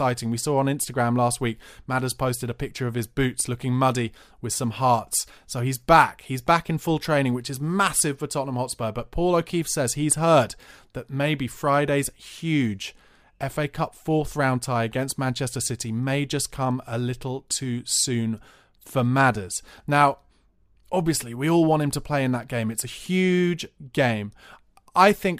exciting. We saw on Instagram last week, Madders posted a picture of his boots looking muddy with some hearts. So he's back. He's back in full training, which is massive for Tottenham Hotspur. But Paul O'Keefe says he's heard that maybe Friday's huge FA Cup fourth round tie against Manchester City may just come a little too soon for Madders. Now, obviously, we all want him to play in that game. It's a huge game. I think